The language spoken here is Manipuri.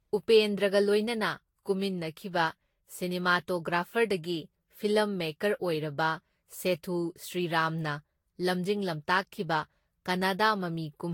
ꯎꯄꯦꯟꯗ꯭ꯔꯒ ꯂꯣꯏꯅꯅ ꯀꯨꯝꯃꯤꯟꯅꯈꯤꯕ ꯁꯤꯅꯦꯃꯥꯇꯣꯒ꯭ꯔꯥꯐꯔꯗꯒꯤ ꯐꯤꯂꯝ ꯃꯦꯀꯔ ꯑꯣꯏꯔꯕ ꯁꯦꯊꯨ ꯁ꯭ꯔꯤꯔꯥꯝꯅ ꯂꯝꯖꯤꯡ ꯂꯝꯇꯥꯛꯈꯤꯕ ꯀꯟꯅꯥꯗꯥ ꯃꯃꯤ